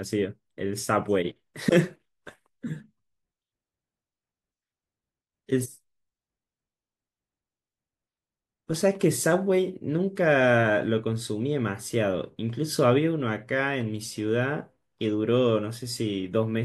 conocido. El Subway. Es, o sea, es que Subway nunca lo consumí demasiado. Incluso había uno acá en mi ciudad que duró, no sé si dos